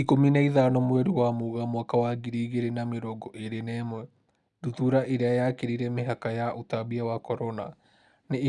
ikũmi na ithano mweri wa Mũgaa mwaka wa ngiri igĩrĩ na mĩrongo ĩrĩ na ĩmwe, ndutura ĩrĩa yakĩrire mĩhaka ya ũtambia wa Corona,